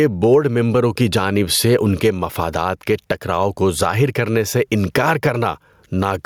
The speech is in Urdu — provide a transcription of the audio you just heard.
بورڈ ممبروں کی جانب سے ان کے مفادات کے ٹکراؤ کو ظاہر کرنے سے انکار کرنا ناگوار